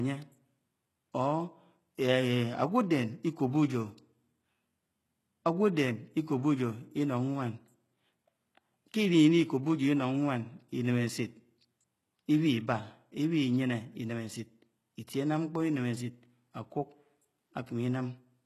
ánye, agwo̱deṉ iko̱bo̱ ujo̱ ińo̱ ńiwaṉ ḱe ìm̄iko̱bo̱ uj́o̱ in̄o̱ ńwan, ińemećhiṯ iwiba̱, íwiyene inemechit, ìtie ànam ńkpo̱ in̄emechit akuk àkemè in̄am̱